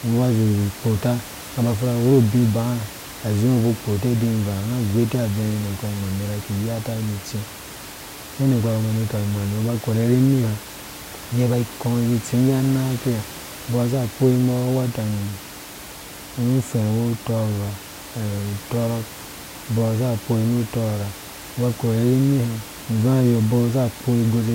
Ungɔ uba uzí ukpota unga ba apfura uwuru ubii abanga aze ungo ubuki ukpotuwe idivaa unga agwetuwe abiá yede kuwa imanner iki iyata ni itsí yede kuwa ko umbɔ kani ikau imanner ungɔ uba ukore nimi há ngge iba ikɔ izi itsingge na anang aki h, umbɔ nu waton nu ufɛwu utɔɔvaa, utɔrɔk abɔɔ sa akpoi nu utɔɔrha, ungo ube ukore rimihá ivanguma abɔɔ saka akpoi agose